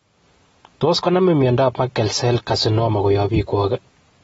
Tos konamin miondap Merkel cell carcinoma koyap pikwok iih?